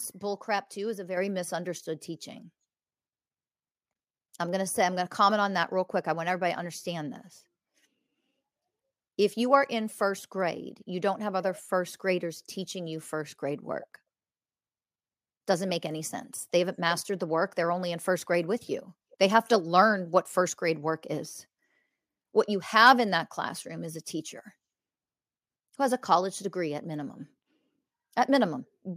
bullcrap, too, is a very misunderstood teaching. I'm going to say, I'm going to comment on that real quick. I want everybody to understand this. If you are in first grade, you don't have other first graders teaching you first grade work doesn't make any sense. They haven't mastered the work. They're only in first grade with you. They have to learn what first grade work is. What you have in that classroom is a teacher who has a college degree at minimum. At minimum,